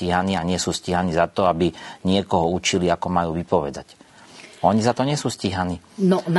stíhaní a nie sú stíhaní za to, aby niekoho učili, ako majú vypovedať. Oni za to nie sú stíhaní. No na